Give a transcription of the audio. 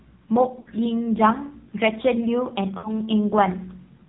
MoK Ying Jang Gretchen Liu and Eng Guan